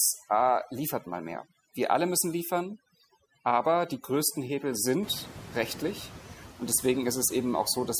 ah, liefert mal mehr. Wir alle müssen liefern, aber die größten Hebel sind rechtlich. Und deswegen ist es eben auch so, dass